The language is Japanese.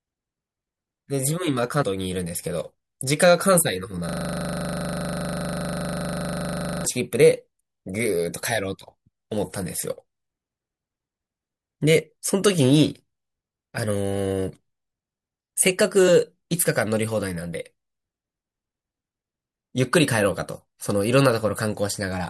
で、自分今関東にいるんですけど、実家が関西の方な18切符で、ぐーっと帰ろうと思ったんですよ。で、その時に、あのーせっかく5日間乗り放題なんで、ゆっくり帰ろうかと。その、いろんなところ観光しながら。